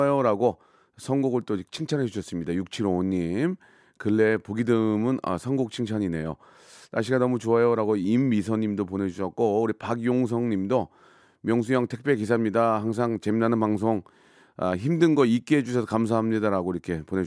좋아요 라고 선곡을 또 칭찬해 주셨습니다 6755님 근래 보기 드문 아 선곡 칭찬이네요 날씨가 너무 좋아요라고 임미선님도 보내주셨고 우리 박용성님도 명수형 택배 기사입니다. 항상 재미나는 방송 아, 힘든 거 잊게 해주셔서 감사합니다라고 이렇게